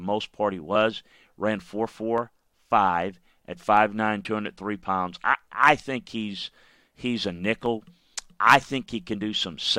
most part, he was. Ran 4 4 5 at 5'9, 203 pounds. I, I think he's he's a nickel. I think he can do some